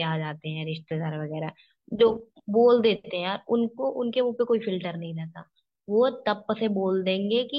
आ जाते हैं रिश्तेदार वगैरह जो बोल देते हैं यार उनको उनके मुंह पे कोई फिल्टर नहीं रहता वो तब से बोल देंगे कि